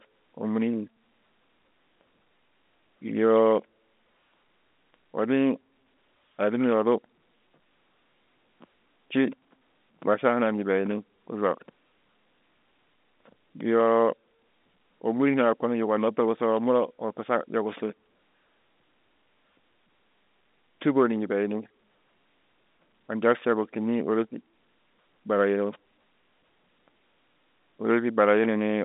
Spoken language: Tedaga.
ômurii-ĩ, yoo odi-ĩ adimmi odu, čî maša huna ni yibeyini, yoo ômuri hunã kunu yugonnó togusoo muro horkusa yogusi, sûgo ni yibeyini, anja çebu kînniĩ ôrozi barayini, ôrozi barayunu ni